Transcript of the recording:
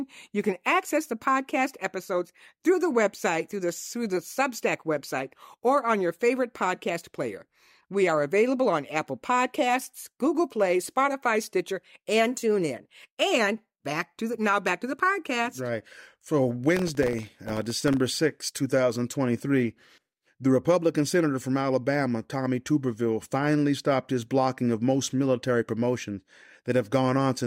you can access the podcast episodes through the website, through the, through the Substack website, or on your favorite podcast player. We are available on Apple Podcasts, Google Play, Spotify, Stitcher, and TuneIn. And back to the now back to the podcast. Right. For Wednesday, uh, December sixth, 2023, the Republican senator from Alabama, Tommy Tuberville, finally stopped his blocking of most military promotions that have gone on since